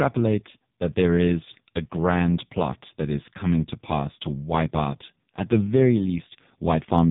extrapolate that there is a grand plot that is coming to pass to wipe out, at the very least, white farmers